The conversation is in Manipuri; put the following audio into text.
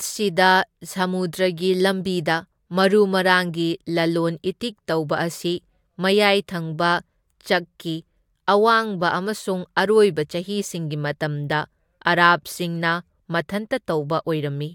ꯁꯤꯗ ꯁꯃꯨꯗ꯭ꯔꯒꯤ ꯂꯝꯕꯤꯗ ꯃꯔꯨ ꯃꯔꯥꯡꯒꯤ ꯂꯂꯣꯟ ꯏꯇꯤꯛ ꯇꯧꯕ ꯑꯁꯤ ꯃꯌꯥꯏ ꯊꯪꯕ ꯆꯛꯀꯤ ꯑꯋꯥꯡꯕ ꯑꯃꯁꯨꯡ ꯑꯔꯣꯏꯕ ꯆꯍꯤꯁꯤꯡꯒꯤ ꯃꯇꯝꯗ ꯑꯔꯥꯕꯁꯤꯡꯅ ꯃꯊꯟꯇ ꯇꯧꯕ ꯑꯣꯏꯔꯝꯃꯤ꯫